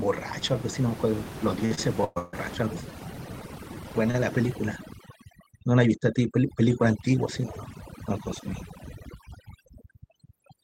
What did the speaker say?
borrachos, algo así, no me acuerdo, los dioses borrachos, algo así. Buena la película. ¿No la has visto a ti? Pel- ¿Película antigua, sí o no? No consumí.